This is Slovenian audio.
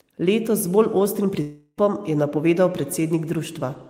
Letos z bolj ostrim pristopom, je napovedal predsednik društva.